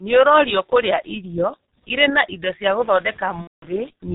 Nĩũrorio kũrĩa irio irĩ na indo cia gũthondeka mwĩrĩ